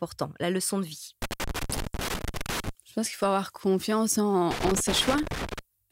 important, la leçon de vie. Je pense qu'il faut avoir confiance en ses choix,